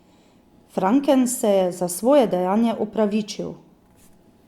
Franken se je za svoje dejanje opravičil.